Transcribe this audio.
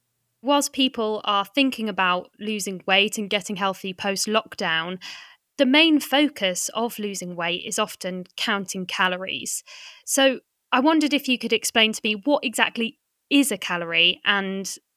Whilst people are thinking about losing weight and getting healthy post lockdown, the main focus of losing weight is often counting calories. So I wondered if you could explain to me what exactly is a calorie and